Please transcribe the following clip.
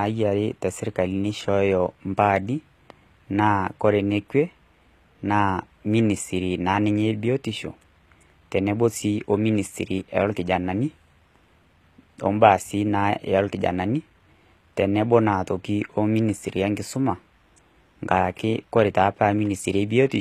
naayiare te sirkali neishooyo mpaadi, naa kore enekwe naa ninisirii naa ninye e biotisho tenebo sii o minisiri oo lkijanani, o mbaa sii oolkijanani, tenebo naa aitoki o minisiri o enkisuma enkaraki ore taa paa minisiri e biotisho,